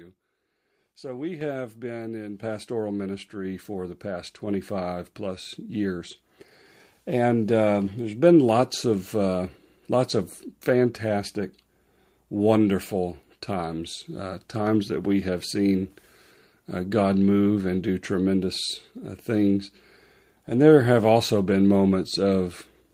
So, we have been in pastoral ministry for the past 25 plus years. And uh, there's been lots of, uh, lots of fantastic, wonderful times, uh, times that we have seen uh, God move and do tremendous uh, things. And there have also been moments of